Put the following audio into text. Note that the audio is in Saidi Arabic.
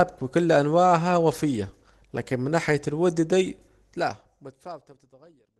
بكل أنواعها وفية، لكن من ناحية الود دي لاه متفواتة وتتغير